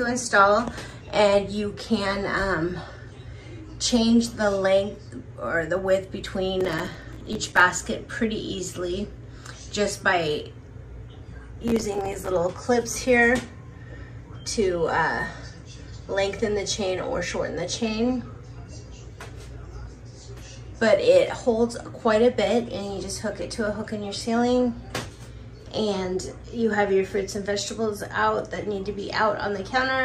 install and you can um, change the length or the width between uh, each basket pretty easily just by using these little clips here to uh, lengthen the chain or shorten the chain. But it holds quite a bit and you just hook it to a hook in your ceiling and you have your fruits and vegetables out that need to be out on the counter